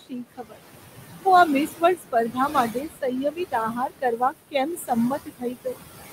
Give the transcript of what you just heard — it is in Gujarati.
શી ખબર હું આ મિસ વર્લ્ડ સ્પર્ધા માટે સંયમિત આહાર કરવા કેમ સંમત થઈ ગઈ.